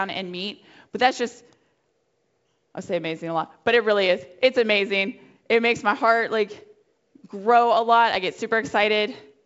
and meet, but that's just I say amazing a lot, but it really is. It's amazing. It makes my heart like grow a lot. I get super excited